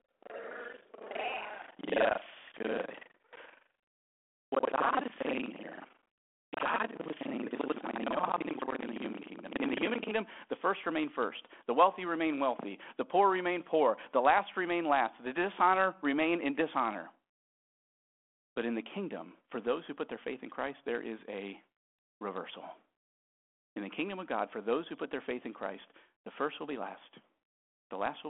Yes, good. What God is saying here, God was saying is listen, I know how things work in the human kingdom. In the human kingdom, the first remain first, the wealthy remain wealthy, the poor remain poor, the last remain last, the dishonor remain in dishonor. But in the kingdom, for those who put their faith in Christ, there is a reversal. In the kingdom of God, for those who put their faith in Christ, the first will be last, the last will